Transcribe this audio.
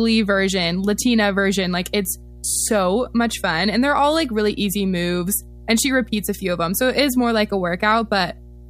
glee version latina version like it's so much fun and they're all like really easy moves and she repeats a few of them so it is more like a workout but